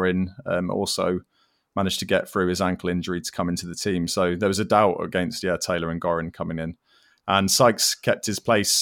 Gorrin um, also managed to get through his ankle injury to come into the team. So there was a doubt against yeah Taylor and Gorrin coming in, and Sykes kept his place